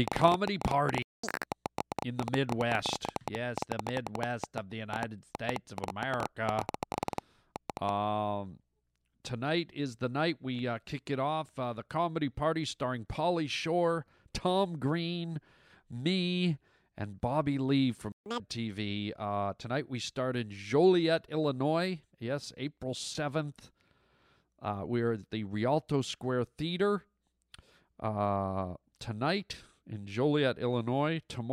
comedy party in the Midwest. Yes, the Midwest of the United States of America. Um, tonight is the night we uh, kick it off. Uh, the comedy party starring Pauly Shore, Tom Green, me, and Bobby Lee from Mad TV. Uh, tonight we start in Joliet, Illinois. Yes, April 7th. Uh, we are at the Rialto Square Theater uh, tonight in Joliet, Illinois. Tomorrow